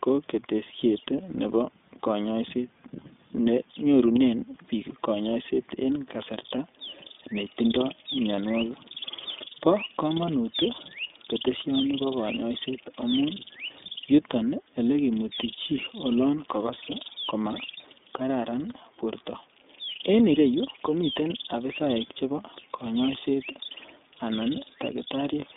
ko ketesiet nebo konyoiset ne nyorunen biik konyoiset en kasarta ne tindo mianwogik. Bo kamanut ketesioni bo konyoiset amun yuton elegimuni chi olan kagase koma kararan borto. En ireyu komiten apisaek chebo konyoiset anan takitariek